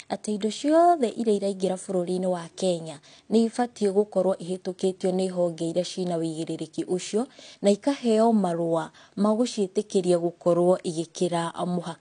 atĩ indo ciothe iria iraingĩra bũrũri wa Kenya nĩ ibatiĩ gũkorwo ihetũkĩtio nĩ honge ĩria ciĩna wũigĩrĩrĩki ũcio na ikaheywo marũa magũciĩtĩkĩriĩa gũkorwo ikĩingĩra